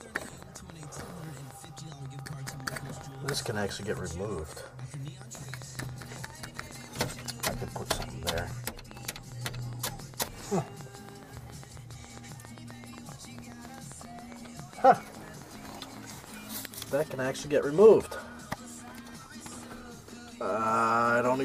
this can actually get removed. I could put something there. Huh. huh. That can actually get removed. Uh, I don't